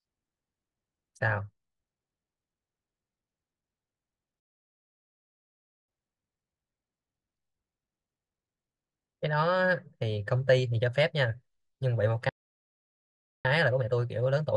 sao cái đó thì công ty thì cho phép nha nhưng vậy một cái là bố mẹ tôi kiểu lớn tuổi